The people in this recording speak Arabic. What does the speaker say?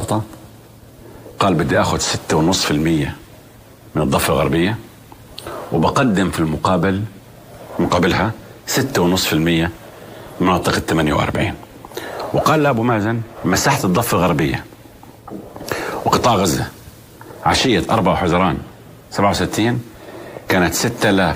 خارطة قال بدي أخذ 6.5% من الضفة الغربية وبقدم في المقابل مقابلها 6.5% من منطقة 48 وقال لأبو مازن مساحة الضفة الغربية وقطاع غزة عشية 4 حزيران 67 كانت